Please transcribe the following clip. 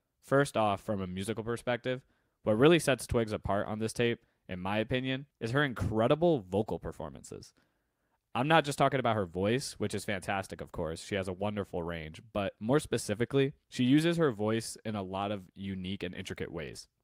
First off, from a musical perspective, what really sets Twigs apart on this tape, in my opinion, is her incredible vocal performances. I'm not just talking about her voice, which is fantastic, of course. She has a wonderful range, but more specifically, she uses her voice in a lot of unique and intricate ways.